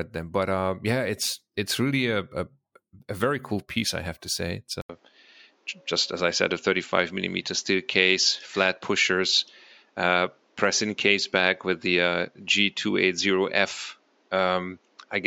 read them. But uh, yeah, it's it's really a, a, a very cool piece, I have to say. It's a just as I said, a 35 millimeter steel case, flat pushers, uh, press in case back with the uh, G280F, um, I